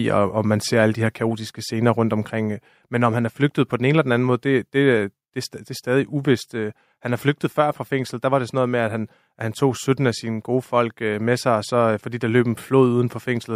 og, og man ser alle de her kaotiske scener rundt omkring. Øh. Men om han er flygtet på den ene eller den anden måde, det, det, øh, det, det er stadig uvist. Øh, han er flygtet før fra fængsel. Der var det sådan noget med, at han, at han tog 17 af sine gode folk øh, med sig, og så øh, fordi der løb en flod uden for fængslet,